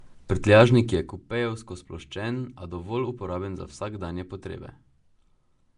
Prtljažnik je kupejevsko sploščen, a dovolj uporaben za vsakdanje potrebe.